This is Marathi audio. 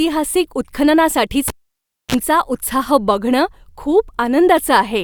ऐतिहासिक उत्खननासाठीचा तुमचा उत्साह बघणं खूप आनंदाचं आहे!